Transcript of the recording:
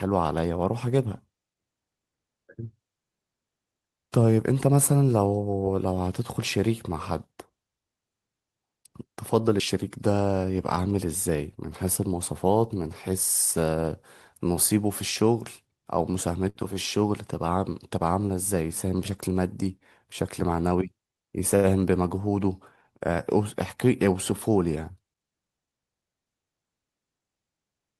حلوه عليا واروح اجيبها طيب انت مثلا لو لو هتدخل شريك مع حد تفضل الشريك ده يبقى عامل ازاي من حيث المواصفات من حيث آه، نصيبه في الشغل او مساهمته في الشغل تبقى عام... تبقى عاملة ازاي يساهم بشكل مادي بشكل معنوي يساهم بمجهوده آه، أوص- احكي اوصفه لي يعني